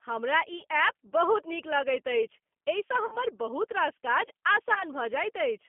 हमरा ई एप बहुत नीक लगैत अछि, एहिसँ हमर बहुत रास काज आसान भऽ जाइत अछि।